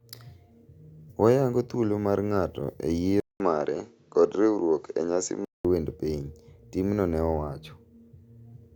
"Wayango thuolo mar ng'ato e yiero mare kod riwruok e nyasi mar wend piny", timno ne owacho.